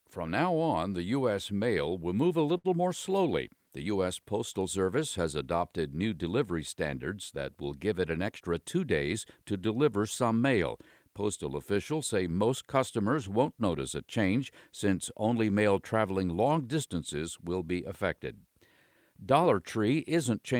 From now on, the U.S. mail will move a little more slowly. The U.S. Postal Service has adopted new delivery standards that will give it an extra two days to deliver some mail. Postal officials say most customers won't notice a change since only mail traveling long distances will be affected. Dollar Tree isn't